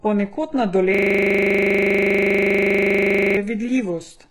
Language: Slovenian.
Ponekod na Dolenjskem vidljivost.